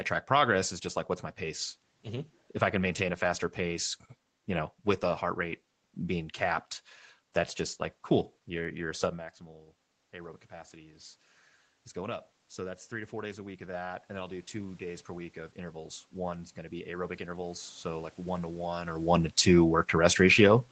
I track progress is just like, what's my pace? Mm-hmm. If I can maintain a faster pace, you know, with a heart rate being capped, that's just like cool. Your your sub maximal aerobic capacity is is going up. So that's three to four days a week of that, and then I'll do two days per week of intervals. One's going to be aerobic intervals, so like one to one or one to two work to rest ratio,